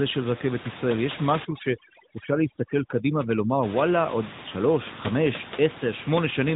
של רכבת ישראל? יש משהו שאפשר להסתכל קדימה ולומר וואלה עוד שלוש, חמש, עשר, שמונה שנים